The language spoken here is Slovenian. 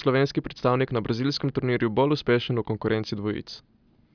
slovenski predstavnik na brazilskem turnirju bolj uspešen v konkurenci dvojic.